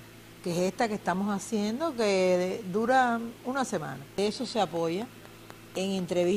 que es esta que estamos haciendo, que dura una semana. Eso se apoya en entrevistas